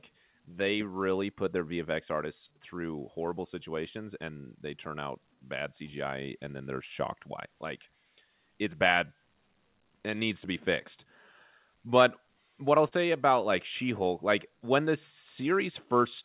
they really put their VFX artists through horrible situations and they turn out bad CGI and then they're shocked why. Like it's bad and needs to be fixed. But what I'll say about like She-Hulk, like when the series first